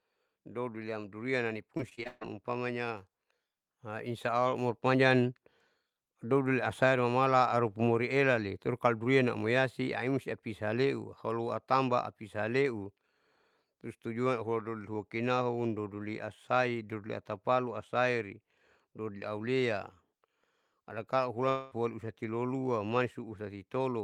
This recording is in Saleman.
dodulam durianam lipungsi, siam umapamanya hainsya allah umur panjang dodoli asai rumala harupu mori elalili harukalo durian amoihati amui apisai heua haloi atamba apisa haleu terus tujuan haula dodol lukinahun dodol liasai dodol tapalu asai roli aulea lasau hulan totoli kilolua maisi utati tolo.